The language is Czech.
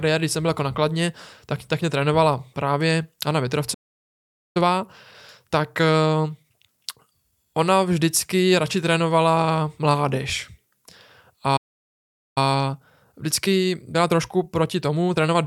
kariéry, když jsem byl jako nakladně, tak, tak mě trénovala právě Anna Větrovcová, tak eh, ona vždycky radši trénovala mládež. A vždycky byla trošku proti tomu trénovat